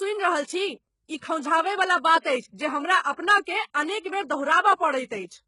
सुनि रहल छी? ई खौंझावयवला बात अछि जे हमरा अपनाकेँ अनेक बेर दोहराबय पड़ैत अछि।